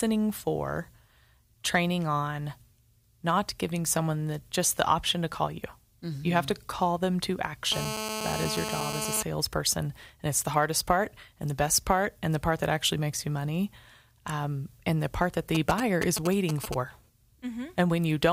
listening for training on not giving someone the, just the option to call you. Mm-hmm. You have to call them to action. That is your job as a salesperson. And it's the hardest part and the best part and the part that actually makes you money um, and the part that the buyer is waiting for. Mm-hmm. And when you